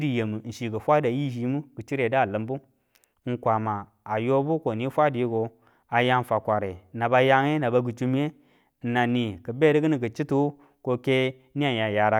iri yamu chi kifwada yi chimu ki chireda a limbu ng kwama yobu ko ni fwadu yuko, a ya fakware naba yange naba kisumiye nan ni kibedu kini kichitu wu koke niyang ya